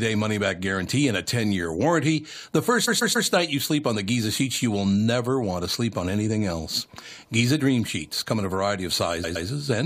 day money back guarantee and a 10 year warranty. The first night you sleep on the Giza sheets, you will never want to sleep on anything else. Giza Dream Sheets come in a variety of sizes and